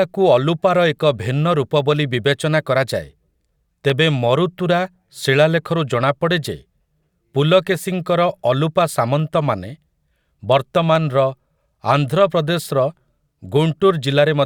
କୁ 'ଅଲୁପା' ର ଏକ ଭିନ୍ନ ରୂପ ବୋଲି ବିବେଚନା କରାଯାଏ, ତେବେ ମରୁତୁରା ଶିଳାଲେଖରୁ ଜଣାପଡ଼େ ଯେ ପୁଲକେଶିଙ୍କର ଅଲୁପା ସାମନ୍ତମାନେ ବର୍ତ୍ତମାନର ଆନ୍ଧ୍ର ପ୍ରଦେଶର ଗୁଣ୍ଟୁର୍ ଜିଲ୍ଲାରେ